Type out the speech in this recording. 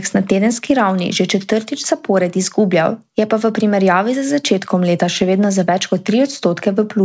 na tedenski ravni že četrtič zapored izgubljal, je pa v primerjavi z začetkom leta še vedno za več kot tri odstotke v